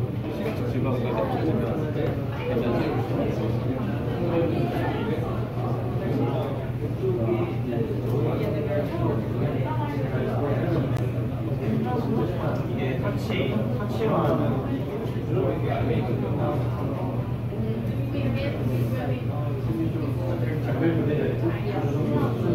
네. 터치, 터치로 하는